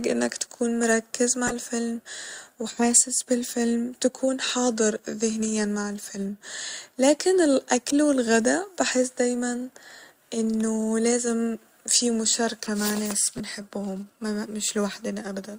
انك تكون مركز مع الفيلم وحاسس بالفيلم ، تكون حاضر ذهنيا مع الفيلم ، لكن الأكل والغدا بحس دايما انه لازم في مشاركة مع ناس بنحبهم م- مش لوحدنا ابدا